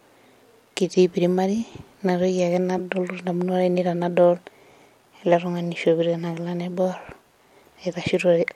kitii primary inatoki ake nalotu indamunot ainei tenadol ele tung'ani ishopito ena kila naiborr itashito